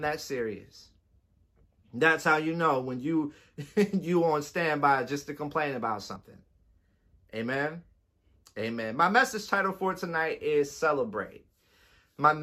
that serious. That's how you know when you you on standby just to complain about something. Amen. Amen. My message title for tonight is celebrate. My